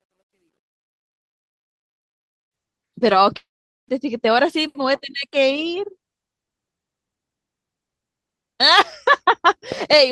eso es lo que digo. Pero ok, fíjate, ahora sí me voy a tener que ir. Ey,